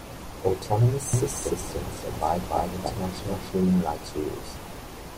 Autonomous systems must abide by international human rights rules.